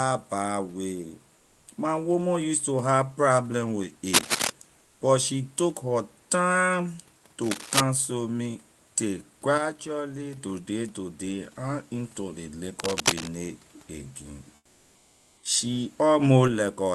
bad way my woman use to have problem with a but she took her time to counsel me till gradually today today I na into ley liquor bayney again she almost like a